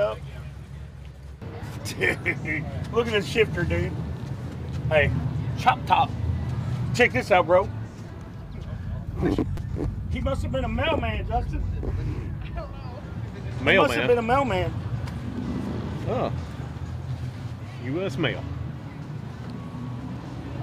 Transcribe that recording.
up. Dude, look at this shifter, dude. Hey, chop top. Check this out, bro. He must have been a mailman, Justin. Mailman. must have been a mailman. Oh. U.S. mail.